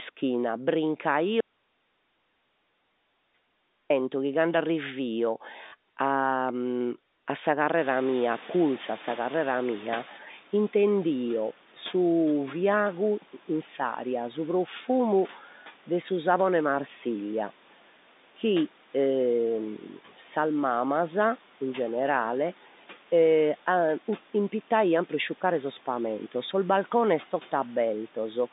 s'ischina, brincaio m'ammento chi cand'arrivio a a sa carrera mia, acculzu a sa carrera mia intendio su fiagu in s'aria, su profumu de su sabone Marsiglia chi sas mamas in generale impittaian pro isciuccare sos pamentos, sos balcones tot'abbertos